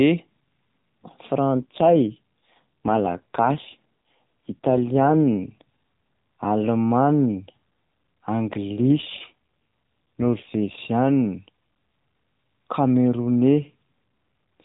frantsay, malagasy, italiana, alemanina, anglisy, nôrveziana, camerounais,